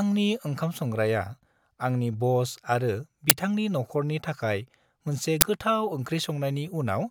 आंनि ओंखाम-संग्राया आंनि बस आरो बिथांनि नखरनि थाखाय मोनसे गोथाव ओंख्रि संनायनि उनाव